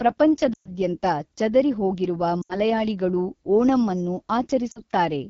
ಪ್ರಪಂಚದಾದ್ಯಂತ ಚದರಿಹೋಗಿರುವ ಮಲಯಾಳಿಗಳೂ ಓಣಂಅನ್ನು ಆಚರಿಸುತ್ತಾರೆ.